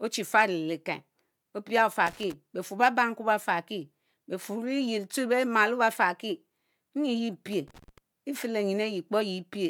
ochi faró lè li. keń opia ofarrki befurr bẽh-bamd-Quéh beh-farrki, befurr ciyiel tsueh beh-maló béfarrki Enyi yeah ipieh ifelehmyin ayiekpo ayieyie pieh